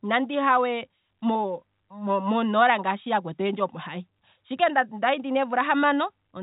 inandiha we mo no- nola ngaashi yakwetu oyendji omo haya hi, shi ike ndali ndina eemvula hamo.